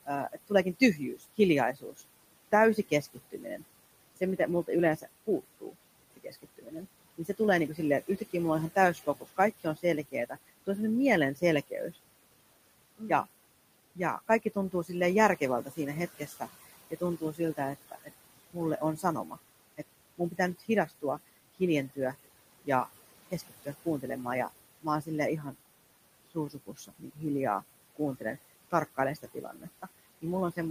että tuleekin tyhjyys, hiljaisuus, täysi keskittyminen, se mitä multa yleensä puuttuu, se keskittyminen, niin se tulee niin kuin silleen, että yhtäkkiä mulla on ihan täysfokus, kaikki on selkeää, tulee sellainen mielen selkeys. Mm. Ja, ja kaikki tuntuu sille järkevältä siinä hetkessä ja tuntuu siltä, että, että mulle on sanoma, että mun pitää nyt hidastua, hiljentyä ja keskittyä kuuntelemaan ja mä oon silleen ihan suusupussa niin kuin hiljaa kuuntelen, tarkkailen sitä tilannetta, niin mulla on semmoinen